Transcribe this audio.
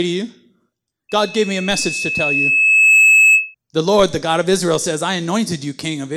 of you. God gave me a message to tell you. The Lord, the God of Israel, says, I anointed you king of